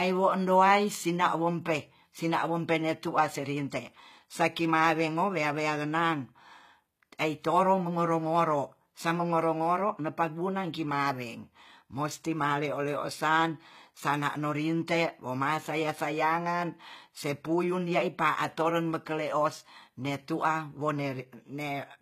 Maewo ndowai sina wongpe sina wongpe netu aserente saki marengo rea-rea genang eyi toro mongoro-ngoro samengoro ngoro nepa guna lkimareng musti maleo-leo san sana no rinte memasaya-sayangan sepuyun ya epa atoron mekele os ne tua wone re ne